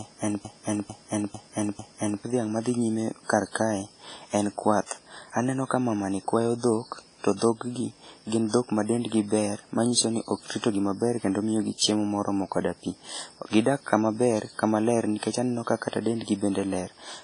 dhiang' madhi nyime kar kae en kwath. Aneno ka mamani kwayo dhok, to dhog gi gin dhok ma dend gi ber. Manyiso ni ok ritogi maber kendo omiyogi chiemo moromo koda pi. Gidak kama ber kama ler nikech aneno kata dend gi bende ler.